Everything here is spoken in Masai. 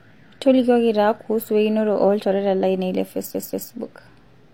toilikioki taa kuusu einoto olchoreta lainei le facebook